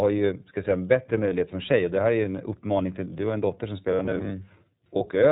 har ju ska säga, en bättre möjlighet som tjej. Och det här är en uppmaning till, du har en dotter som spelar nu. Mm. Åk